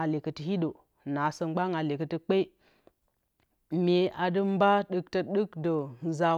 a likɨtɨ hiɗo naasǝ mgban a likɨti kpe myedɨ mba ɗɨktǝ ɗɨkdǝ nza